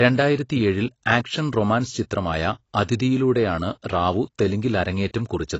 രണ്ടായിരത്തിയേഴിൽ action romance ചിത്രമായ അഥിധിയിലൂടെയാണ് റാവു തെലുങ്കിൽ അരങ്ങേറ്റം കുറിച്ചത്.